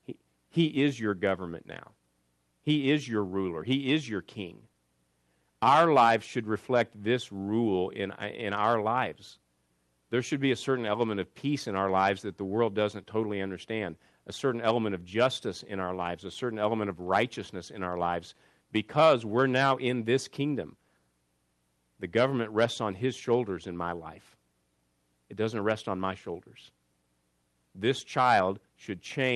He, he is your government now, He is your ruler, He is your king. Our lives should reflect this rule in, in our lives. There should be a certain element of peace in our lives that the world doesn't totally understand, a certain element of justice in our lives, a certain element of righteousness in our lives, because we're now in this kingdom. The government rests on his shoulders in my life, it doesn't rest on my shoulders. This child should